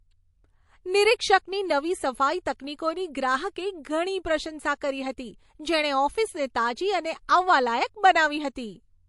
નિરીક્ષકની નવી સફાઈ તકનીકોની ગ્રાહકે ઘણી પ્રશંસા કરી હતી, જેણે ઓફિસને તાજી અને આવવાલાયક બનાવી હતી.